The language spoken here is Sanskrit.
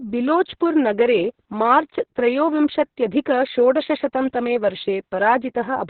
बिलोचपुर नगरे मार्च त्रयोविंशत्यधिक षोडशशतं तमे वर्षे पराजितः